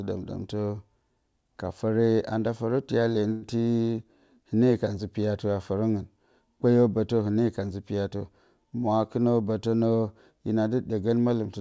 ɗǝm-ɗǝmtǝ. Ka fǝre anda fǝrǝ tiya lyenti, hɨne nzǝ piyatǝ a fǝrǝngɨn. Kpeyǝ bǝtǝ hɨne ka nzǝ piyatǝ. Mwaakɨnǝ bǝtǝ nǝ hina dɨ ɗyegǝn mallɨmtɨ